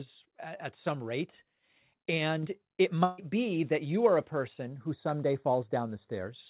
at, some rate. And it might be that you are a person who someday falls down the stairs.